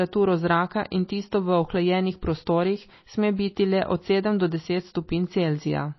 temperaturo zraka in tisto v ohlajenih prostorih sme biti le od sedem do deset stopinj Celzija.